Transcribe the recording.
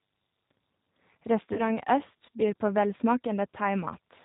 Restaurant Øst byr på velsmakende thaimat.